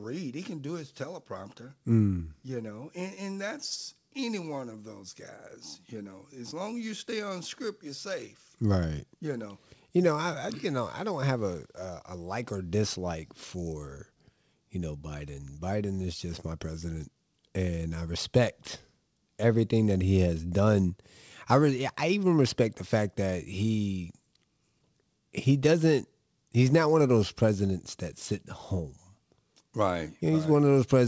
read. He can do his teleprompter. Mm. You know, and, and that's any one of those guys. You know, as long as you stay on script, you're safe. Right. You know. You know, I, I you know I don't have a, a, a like or dislike for, you know, Biden. Biden is just my president, and I respect everything that he has done. I really, I even respect the fact that he he doesn't he's not one of those presidents that sit home. Right. You know, he's right. one of those